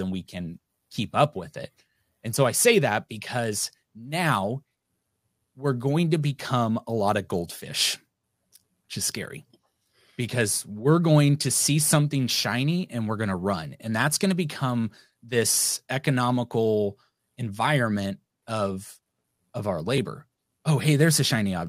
than we can keep up with it. And so I say that because now we're going to become a lot of goldfish, which is scary because we're going to see something shiny and we're going to run. And that's going to become this economical environment of of our labor. Oh, hey, there's a shiny